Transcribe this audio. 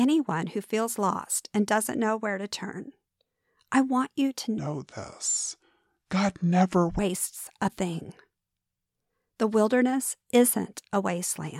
anyone who feels lost and doesn't know where to turn. I want you to know this God never wastes a thing. The wilderness isn't a wasteland.